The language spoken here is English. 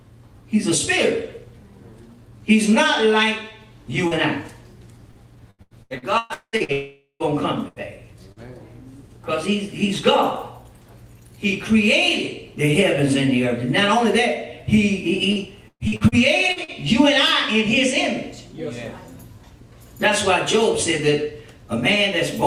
He's a spirit. He's not like you and I. If God said going to come to pass. Because he's, he's God. He created the heavens and the earth. And not only that, he, he, he created you and I in his image. Yes. That's why Job said that a man that's